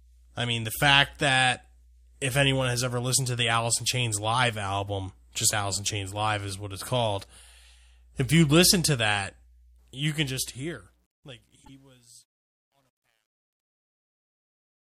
I mean the fact that if anyone has ever listened to the Alice in Chains live album, just Alice in Chains live is what it's called. If you listen to that, you can just hear like he was on a path to